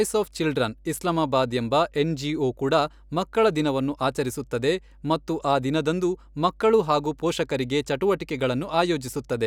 Of children, Islamabad ಎಂಬ NGO. ಕೂಡ ಮಕ್ಕಳ ದಿನವನ್ನು ಆಚರಿಸುತ್ತದೆ ಮತ್ತು ಆ ದಿನದಂದು ಮಕ್ಕಳು ಹಾಗೂ ಪೋಷಕರಿಗೆ ಚಟುವಟಿಕೆಗಳನ್ನು ಆಯೋಜಿಸುತ್ತದೆ.